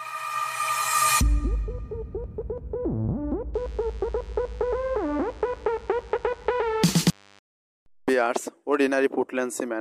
years ordinary পুটল্যান্ড cement